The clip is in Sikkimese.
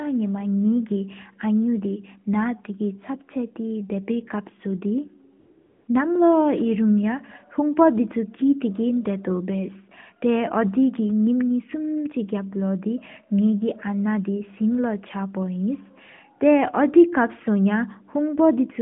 ནས་ན་ནས་གི་ཨ་ནུ་དི་ནག་ཏེ་གི། ཕྱག་འཕྲད་ཐེའོ་དེས་པའི་ཁངས་དུ་དི་ནམ་ལོ་ཨིན་རུ་ཡ། ཧུང་པོ་དིན་ཁུ་གི་ཕར་སྒལ་མིང་གི་དེས་སྟོད་སླར། ཏ་ཡའོ་དི་གི་མིང་ཉལ་ངོ་འུང་གཅིག་དཀང་ཡའུ་འི། ནག་གནས་ཨ་ན་དི་ཤིང་ལོ་ཆགས་པོ་ཨིན། ཏ་ཡའོ་དི་ཁངས་ཡའུ་ཧུང་པོ་དིན་ཁུ་ཀེ་གི།